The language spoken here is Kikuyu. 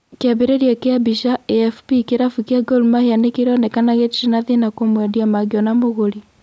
Kĩambĩrĩria kĩa mbica, AFP kĩrabũ kĩa Gor mahĩa nĩkĩronekana gĩtĩri na thina kũmwendia mangĩona mũgũri.